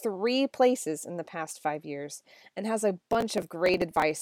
three places in the past five years and has a bunch of great advice